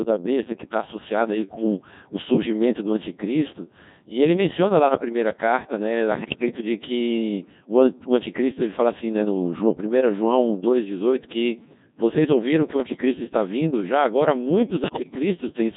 da besta que está associado aí com o surgimento do anticristo. E ele menciona lá na primeira carta, né, a respeito de que o anticristo, ele fala assim, né, no 1 João 2,18, que vocês ouviram que o anticristo está vindo, já agora muitos anticristos têm